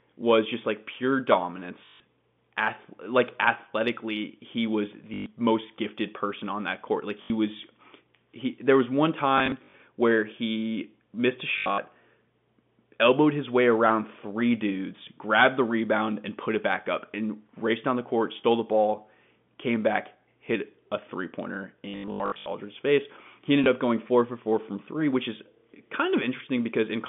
was just like pure dominance ath- like athletically he was the most gifted person on that court. Like he was he there was one time where he missed a shot, elbowed his way around three dudes, grabbed the rebound and put it back up and raced down the court, stole the ball, came back, hit a three-pointer in LaMarcus Aldridge's face. He ended up going 4 for 4 from 3, which is kind of interesting because in